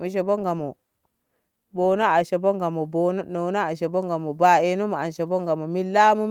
ashe bo Ngamo bono ashe bo Ngamo nono ashe bo Ngamo ba'eno ashe bo Ngamo millamu